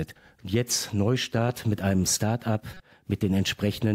Jetzt Neustart mit einem Start-up mit den entsprechenden,